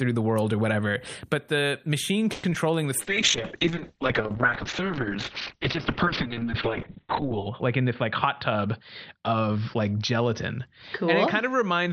the world or whatever. But the machine controlling the spaceship isn't like a rack of servers; it's just a person in this like pool, like in this like hot tub of like gelatin. Cool. And it kind of reminds